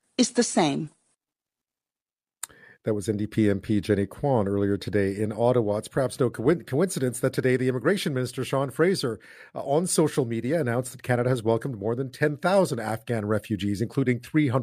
is the same. That was NDP MP Jenny Kwan earlier today in Ottawa. It's perhaps no co- coincidence that today the Immigration Minister, Sean Fraser, uh, on social media announced that Canada has welcomed more than 10,000 Afghan refugees, including 300